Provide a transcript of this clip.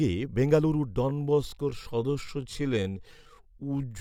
আগে বেঙ্গালুরুর ডন বসকোর সদস্য ছিলেন